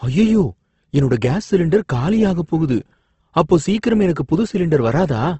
அய்யய்யோ, என்னோட gas cylinder காலியாகப் போகுது. அப்போ, சீக்கிரம் எனக்கு புது சிலிண்டர் வராதா?